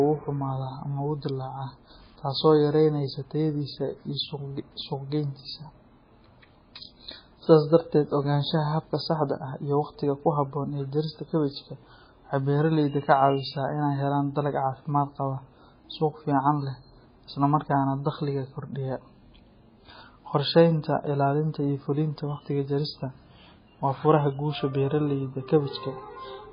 wuu xumaadaa ama wuu dillaacaa, taasoo yareynaysa tayadiisa iyo suuqgeyntiisa. Sidaas darteed, ogaanshaha habka saxdha ah iyo waqtiga ku habboon ee jarista kabajka waxay beeraleyda ka caawisaa inay helaan dalag caafimaad qaba, suuq fiican leh, isla markaana dakhliga kordhiya. Qorsheynta, ilaalinta, iyo fulinta waqtiga jarista waa furaha guusha